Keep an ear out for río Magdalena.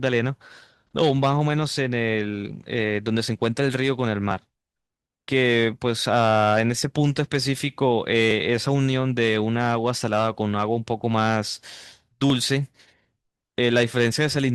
Magdalena, o más o menos en el eh, donde se encuentra el río con el mar. que pues ah, en ese punto específico eh, esa unión de una agua salada con agua un poco más dulce, eh, la diferencia de salinidad